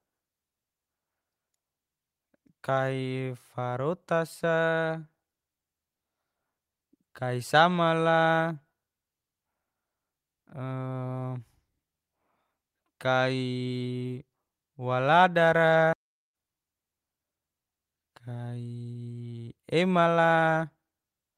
kai farota'sa, kai samala, kai waladara, kai ema'la,